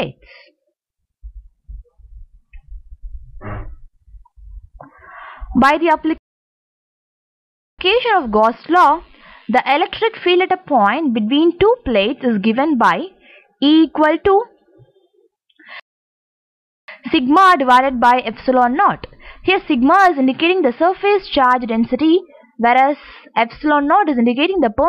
By the application of Gauss law, the electric field at a point between two plates is given by E equal to sigma divided by epsilon naught. Here sigma is indicating the surface charge density whereas epsilon naught is indicating the